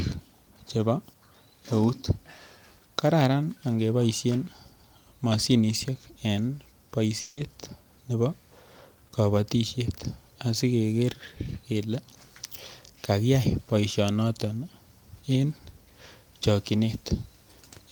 chebo eut kararan angeboisien mashinisiek en boisiet nebo kabatisiet asi keger kele kakiyai boisinoton en chokyinet